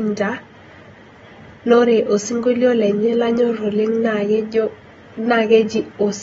Inda . Naa ore osinkolio lenye nanyor oleng naa kejo naa keji